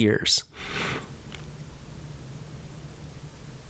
years.